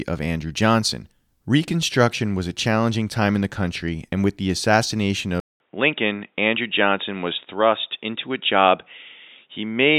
of Andrew Johnson. Reconstruction was a challenging time in the country, and with the assassination of Lincoln, Andrew Johnson was thrust into a job he may